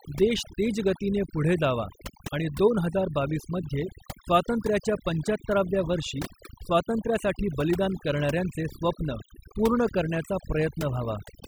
देश तेजगतीने पुढे जावा आणि दोन हजार बावीसमध्ये स्वातंत्र्याच्या पंचाहत्तराव्या वर्षी स्वातंत्र्यासाठी बलिदान करणार्यांचे स्वप्न पूर्ण करण्याचा प्रयत्न व्हावा.